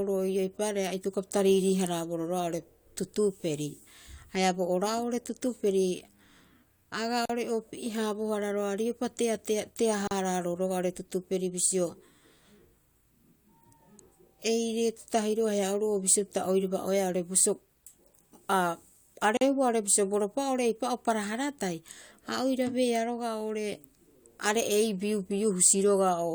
ii'oo eipaareha a itokopapita riirii- haraaboro roga'a oo'ore tutuperi. Haia bo ora'oo oo'ore tutuperi a aga ore'oopie haabohara rogaa riopa teatea hararo roga'a oo'ore tutuperi bisio ei reetotahi ro'oo haia oru'oo bisio pita oiraba oeaa bo suku'u. Aa, arehua oo'ore bisio boropa'oo oo'ore eipa'oo parahara tahi a oirabeea roga'a oo'ore are'ei biubiu husi roga'a